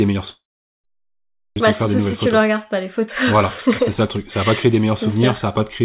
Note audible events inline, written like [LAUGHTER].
des meilleurs juste bah, te faire des nouvelles si tu ne regardes pas les photos. Voilà, [LAUGHS] c'est ça le truc. Ça va pas créer des meilleurs souvenirs, ça va pas te créer